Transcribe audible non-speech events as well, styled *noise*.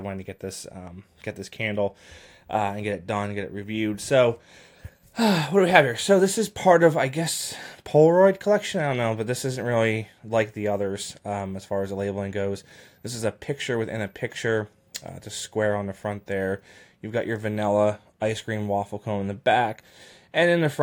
wanted to get this um, get this candle uh, and get it done, get it reviewed. So *sighs* what do we have here? So this is part of I guess Polaroid collection. I don't know, but this isn't really like the others um, as far as the labeling goes. This is a picture within a picture. Uh, just square on the front there You've got your vanilla ice cream waffle cone in the back. And in the front,